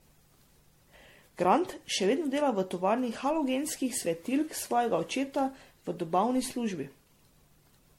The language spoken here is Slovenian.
Grant še vedno dela v tovarni halogenskih svetilk svojega očeta, v dobavni službi.